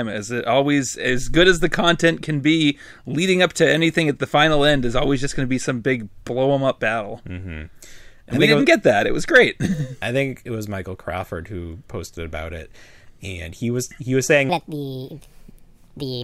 is it always as good as the content can be, leading up to anything at the final end is always just going to be some big blow them up battle. Mm-hmm. And we didn't was, get that. It was great. I think it was Michael Crawford who posted about it, and he was he was saying that the the